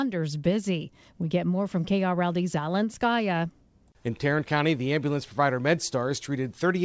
busy. We get more from KRLD's Alan Skaya. In Tarrant County, the ambulance provider MedStar has treated 38